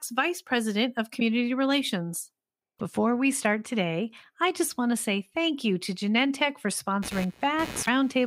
Vice President of Community Relations. Before we start today, I just want to say thank you to Genentech for sponsoring FAACT's Roundtable